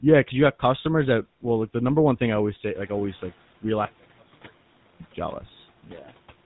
Yeah, because you got customers that well, like the number one thing I always say, like always like realize that customers are just kind of like jealous. Yeah.